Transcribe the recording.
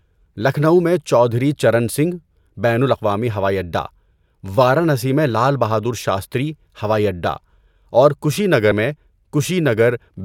لکھنؤ میں چودھری چرن سنگھ بین الاقوامی ہوائی اڈہ، وارانسی میں لال بہادر شاستری ہوائی اڈہ، اور کشی نگر میں کشی نگر